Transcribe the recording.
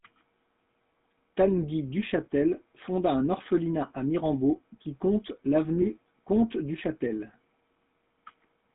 Tanneguy Duchatel fonda un orphelinat à Mirambeau, qui compte l'avenue Comtes Duchatel.